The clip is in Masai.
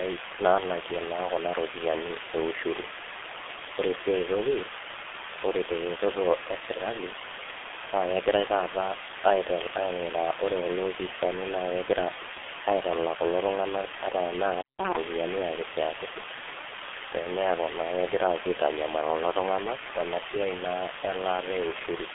nalakie na kuna ropiyani eushuri, ore si aitoki ore eserkali na kegirai taata ainguraa ore kulo opisani nakegira ainguraa aitalak kulo tunganak ata na kelak ropiyani akiti pemeaku na kegira apuo aitanyamal kulo tunganak tenasiai elaata e ushure.